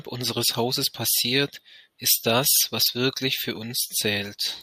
unseres Hauses passiert, ist das, was wirklich für uns zählt.